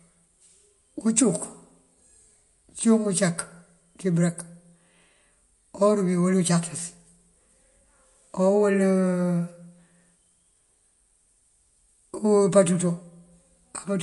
ngëncunk cíwun ngëncak ţí bërëk. Orúu wël cáakës, owël umpaţ ţël, ompaţ